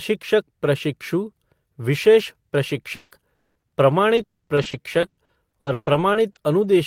प्रशिक्षक प्रशिक्षु, विशेष प्रशिक्षक, प्रमाणित प्रशिक्षक और प्रमाणित अनुदेशक